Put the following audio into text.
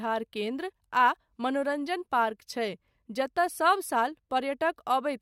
विहार केन्द्र आ मनोरञ्जन पार्क छै जतय सब साल पर्यटक अबैत